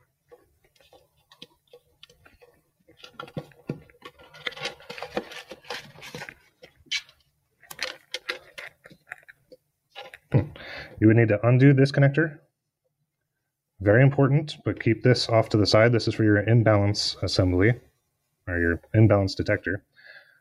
hmm. You would need to undo this connector. Very important, but keep this off to the side. This is for your imbalance assembly or your imbalance detector.